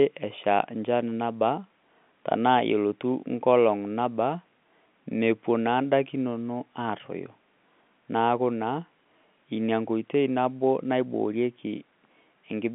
esha enchan nabaa tenaa elotu ngolong nabaa mepuo naa indaikin inonok aaroyo neeku naa ina koitoi nabo naiboorieki